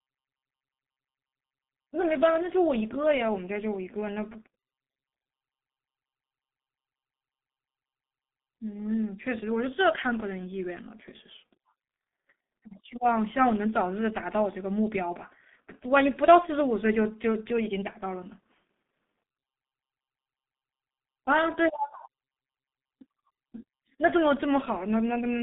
那没办法，那就我一个呀，我们家就我一个，那不，嗯，确实，我觉得这看个人意愿了，确实是。哎希望希望我能早日达到我这个目标吧，万一不到四十五岁就就就已经达到了呢？啊，对啊那这么这么好，那那那那